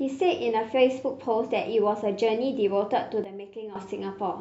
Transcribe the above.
he said in a Facebook post that it was a journey devoted to the making of Singapore